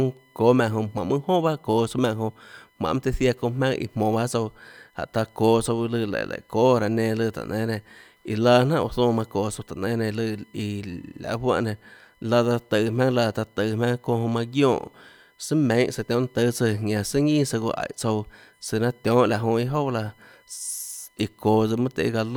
çóâ maùnã jmánhå mønâ joà bahâ çoå mánhå mønâ tøhê ziaã çounã jmaønâ iã jmonå baâ tsouã jáhå taã çoå tsouã lùã lùã léhå léhå çóâ raã nenã lùã táhå nénâ nenã iã laã jnánhà uã zoã çoå tsouã táhå nénâ nenã lùã iã laê juánhã nenã laã daã tøå jmaønâ laã laã taâ tøå jmaønâ çounã jonã manã guionè sùà meinhâ søã tionhâ niunà tùâ søã ñanã sùà ñinà søã guã aíhå tsouã søã nanâ tionhâ laã jonã iâ jouà laã ssss iã çoå tsøã mønâ tøhê gaã